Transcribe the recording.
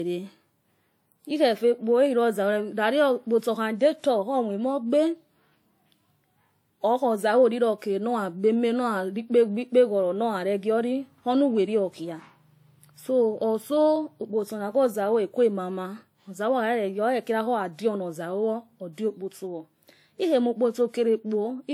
rere ikhefekpo ikh irozawo re mie rari okpotso okha detor khomoi mogbe okhozawo rirokere nora gbe ikpegoro nora regiori oruwere okhia so oso okpotso rago zawo ekuwe mamah ozawo okhare rekira oradio nozawowor odiokpotso wo ikhemokpotso kerekpo